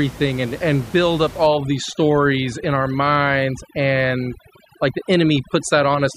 everything and and build up all these stories in our minds and like the enemy puts that on us